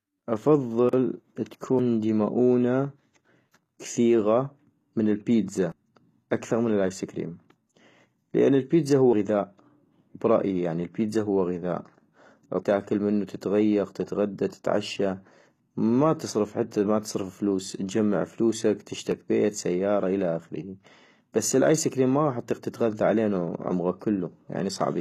افضل تكون عندي مؤونة كثيغة من البيتزا اكثغ من الايسكريم - لان البيتزا هو غذاء، برأيي يعني البيتزا هو غذاء، اطيق تاكل منو تتغيق تتغدا تتعشى ، ما تصرف حتى ما تصرف فلوس ، تجمع فلوسك تشتغيلك بيت سيارة إلى اخره، بس الايسكريم ما غاح اطيق تتغذى علينو عمغك كلو يعني صعبي